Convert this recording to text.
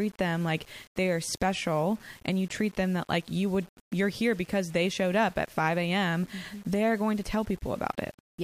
treat them like they are special and you treat them that like you would, you're here because they showed up at 5 a.m. Mm-hmm. They're going to tell people about it.